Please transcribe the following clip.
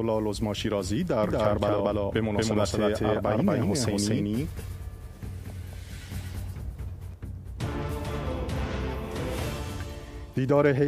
الله لزما شیرازی در کربلا به مناسبت اربعین حسینی دیدار